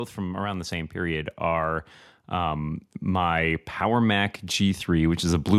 from around the same period, are um, my Power Mac G3, which is a blue